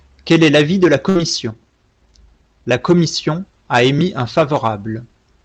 Quel est l’avis de la commission ? La commission a émis un favorable.